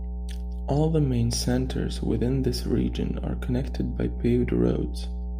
All the main centres within this region are connected by paved roads.